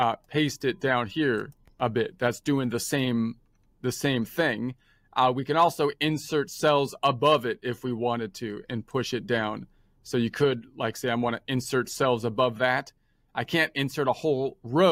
uh, paste it down here a bit. That's doing the same, the same thing. Uh, we can also insert cells above it if we wanted to and push it down. So you could, like say I want to insert cells above that. I can't insert a whole row,